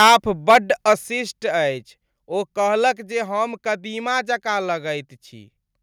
Staff बड्ड अशिष्ट अछि। ओ कहलक जे हम कदीमा जकाँ लगैत छी।